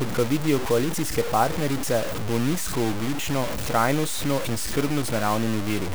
kot ga vidijo koalicijske partnerice, bo nizkoogljično, trajnostno in skrbno z naravnimi viri.